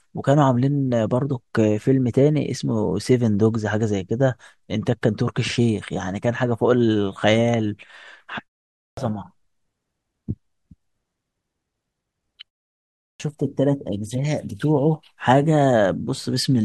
وكانوا عاملين برضك فيلم تاني اسمه سيفن دوجز حاجة زي كده انتاج كان تركي الشيخ يعني كان حاجة فوق الخيال حاجة عظمة شفت التلات اجزاء بتوعه حاجه بص بسم